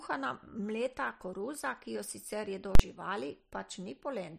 Kuhana mleta koruza, ki jo sicer jedo živali, pač ni polenta.